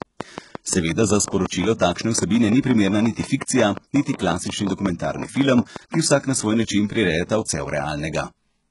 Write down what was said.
Seveda za sporočilo takšne vsebine ni primerna niti fikcija niti klasični dokumentarni film, ki vsak na svoj način prirejata odsev realnega.